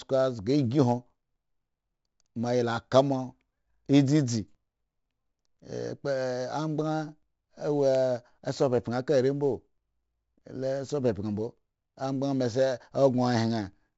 asko ghre igi hwon mo ya laka moe dzidzi angban se pyapyan aka are mbo angban a se pyapyan a de are mbo